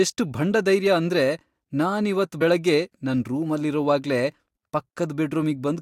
ಎಷ್ಟ್ ಭಂಡಧೈರ್ಯ ಅಂದ್ರೆ ನಾನಿವತ್ತ್ ಬೆಳಗ್ಗೆ ನನ್ ರೂಮಲ್ಲಿರುವಾಗ್ಲೇ ಪಕ್ಕದ್ ಬೆಡ್ರೂಮಿಗ್ ಬಂದು